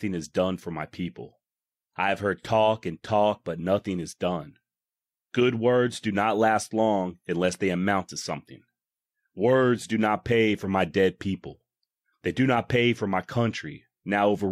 is done for my people. I have heard talk and talk, but nothing is done. Good words do not last long unless they amount to something. Words do not pay for my dead people. They do not pay for my country, now